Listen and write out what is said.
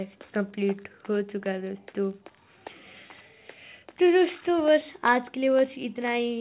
complete हो चुका दोस्तों तो दोस्तों बस आज के लिए बस इतना ही